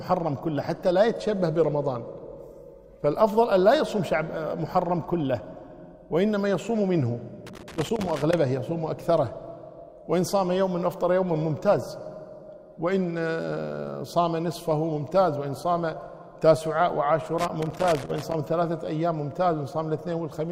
محرم كله حتى لا يتشبه برمضان فالأفضل أن لا يصوم شعب محرم كله وإنما يصوم منه يصوم أغلبه يصوم أكثره وإن صام يوما أفطر يوما ممتاز وإن آه، صام نصفه ممتاز وإن صام تاسعاء وعاشوراء ممتاز وإن صام ثلاثة أيام ممتاز وإن صام الاثنين والخميس